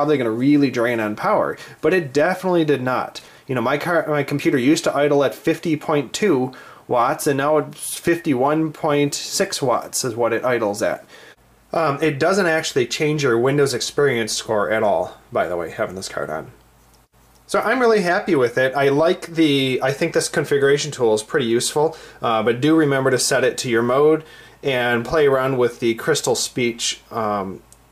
going to really drain on power, but it definitely did not. You know, my car, my computer used to idle at 50.2 watts, and now it's 51.6 watts is what it idles at. Um, it doesn't actually change your Windows experience score at all, by the way, having this card on. So I'm really happy with it. I like the, I think this configuration tool is pretty useful, uh, but do remember to set it to your mode and play around with the crystal speech um,